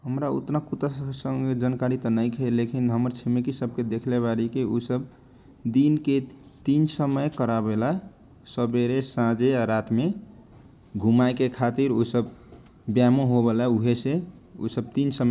हमरा ओतना कुत्ता सबके त जानकारी त नैखे लेकिन हमर छिमेकी सबके त देखले बारी कि उ सब दिनके तीन समय करावेला सबेरे, साझ या रातमे घुमाएके खातिर, ऊ सबके ब्यामो होगेला जैसे ऊ सब तीन सयम